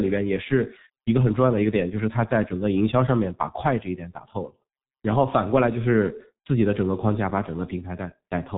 里边也是一个很重要的一个点，就是他在整个营销上面把快这一点打透了，然后反过来就是自己的整个框架把整个平台带带透